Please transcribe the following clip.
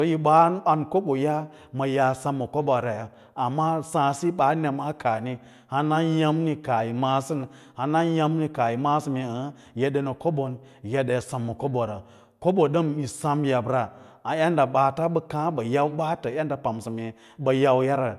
yi ɓaan an kobo ya ma yaa yi sem ma koɓaa ra ya, amma sǎǎɗ siyo ɓaa nemna kaahmi hana ən yaīmni kaah yi ma’ā hana ya’mni kaa yí maꞌǎsə mee ə̌ə̌ ə̌ə̌ eda ma kobo eda yi sem ma kobo ra kobo dəm yi sem yabra a yaɗda ɓaata ɓə kaã ɓə yau ɓaatəraya yaɗda pamsə ɓə yauyara